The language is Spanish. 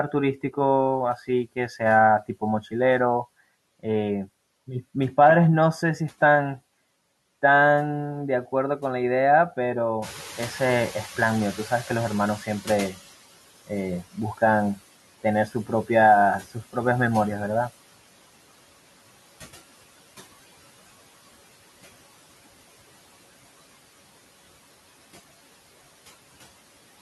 turístico así que sea tipo mochilero. Eh, mis, mis padres no sé si están tan de acuerdo con la idea, pero ese es plan mío. Tú sabes que los hermanos siempre eh, buscan tener su propia, sus propias memorias, ¿verdad?